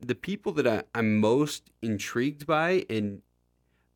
the people that I, I'm most intrigued by and